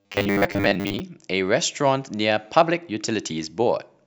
can you recommend me a restaurant near Public Utilities Board